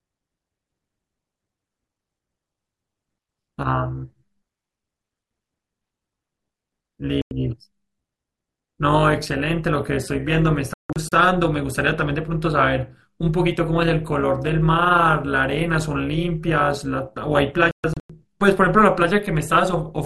Ah, listo. No, excelente, lo que estoy viendo me está gustando. Me gustaría también de pronto saber un poquito cómo es el color del mar, la arena, son limpias, La- o hay playas. Pues, por ejemplo, la playa que me estabas of-